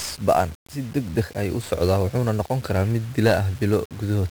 ba'an si degdeg ah ayuu u socdaa wuxuuna noqon karaa mid dilaa ah bilo gudahood.